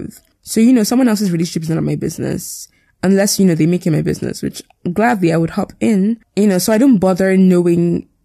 of. So, you know, someone else's relationship is not my business unless, you know, they make it my business, which gladly I would hop in, you know, so I don't bother knowing